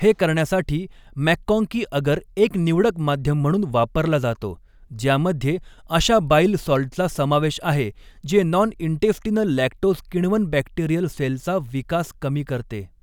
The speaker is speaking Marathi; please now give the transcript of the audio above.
हे करण्यासाठी मॅक्कॉन्की अगर एक निवडक माध्यम म्हणून वापरला जातो ज्यामध्ये अशा बाइल सॉल्टचा समावेशआहे जे नॉन इन्टेस्टिनल लॅक्टोज किण्वन बॅक्टेरियल सेलचा विकास कमी करते.